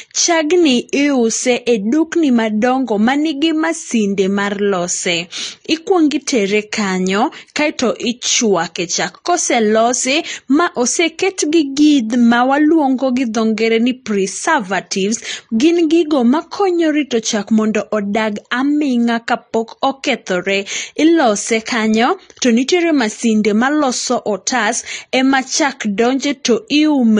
chagni iuse e dukni madongo manigi masinde mar lose. Ikuongi itere kanyo kaeto ichuake chak, koselosi maoseketgi gigma mawaluongo gi dho ngere ni preservatives, gin gigo makonyo rito chak mondo odag aming'a kapok okethore. Ilose kanyo, to nitiere masinde maloso otas, emachak donje toiumo,